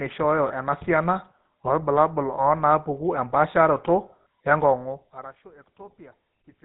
neishooyo enasiana oorbulabul onaapuku empaasharoto enkong'u (eEctopia